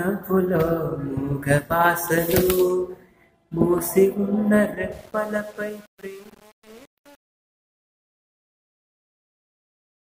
నవ్వులో మూగ వాసలు మూసి ఉన్న రెప్పలపై ప్రేమ లేఖలు ముద్దబంతి